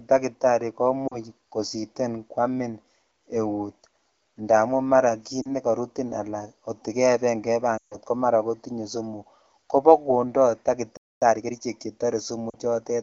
dakitari komuch kositen kwamin eut indamun ingorutin katet ela kot ko keeven kee banget komaraa kotinye sumu kobakondeun dakitari kerichek chetoree sumu ichotet